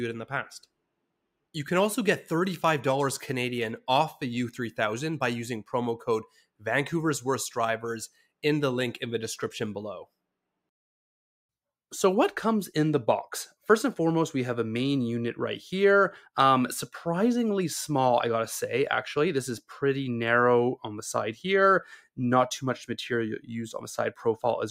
in the past. You can also get $35 Canadian off the U3000 by using promo code Vancouver's Worst Drivers in the link in the description below. So what comes in the box? First and foremost, we have a main unit right here. Um, surprisingly small, I gotta say, actually. This is pretty narrow on the side here. Not too much material used on the side profile as